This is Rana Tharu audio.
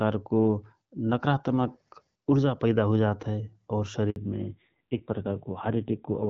प्रकारको नाकारात्मक उर्जा पैदा हुइजात हए । और शरिरमे एक प्रकारको हाडएटेकको